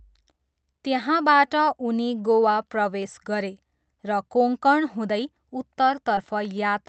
त्यहाँबाट उनी गोवा प्रवेश गरे र कोङ्कण हुँदै उत्तरतर्फ यात्रा